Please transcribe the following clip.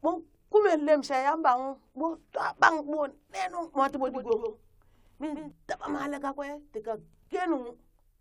ɓon kumee lem shee yamba ung ɓoo twaa ɓang ɓoo nee nung mwa ti ɓoo ɗi gong, min daba malee ka kwee ti ka kenung,